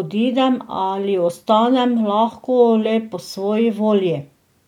Odidem ali ostanem lahko le po svoji volji.